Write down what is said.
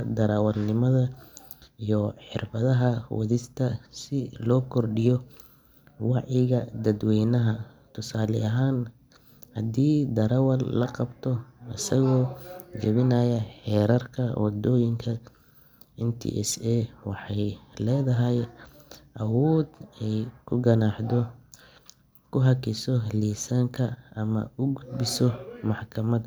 darawalnimada iyo xirfadaha wadista si loo kordhiyo wacyiga dadweynaha. Tusaale ahaan, haddii darawal la qabto isagoo jabinaya xeerarka waddooyinka, NTSA waxay leedahay awood ay ku ganaaxdo, ku hakiso liisanka, ama u gudbiso maxkamad.